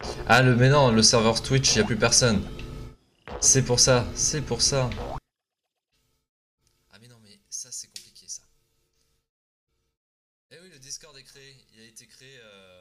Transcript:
Ah, le, mais non, le serveur Twitch, il a plus personne. C'est pour ça, c'est pour ça. Ah mais non, mais ça, c'est compliqué, ça. Eh oui, le Discord est créé. Il a été créé